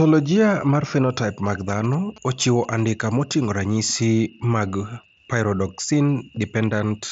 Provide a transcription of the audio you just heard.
Ontologia mar phenotype mag dhano ochiwo andika moting`o ranyisi mag Pyridoxine dependent